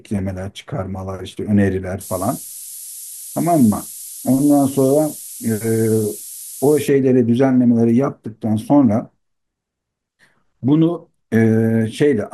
eklemeler, çıkarmalar, işte öneriler falan. Tamam mı? Ondan sonra e, o şeyleri, düzenlemeleri yaptıktan sonra bunu e, şeyle